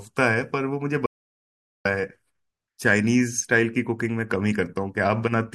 कोफ्ता है पर वो मुझे आता है चाइनीज स्टाइल की कुकिंग मैं कम ही करता हूँ क्या आप बनाती